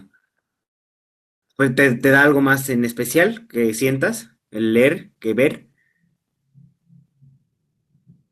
Pues, ¿te, te da algo más en especial que sientas el leer que ver?